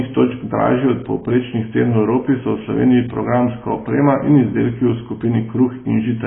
točk dražji od povprečnih cen v Evropi so v Sloveniji programska oprema in izdelki v skupini kruh in